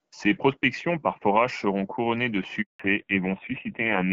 Ses prospections par forages seront couronnées de succès et vont susciter un